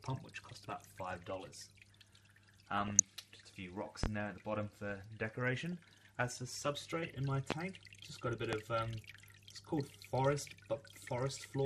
pump, which cost about $5. Um, just a few rocks in there at the bottom for decoration. As for substrate in my tank, just got a bit of, um, it's called forest, but forest floor